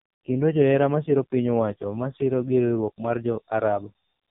kendo johera ma siro piny owacho ma siro gi Riwruok mar Jo-Arab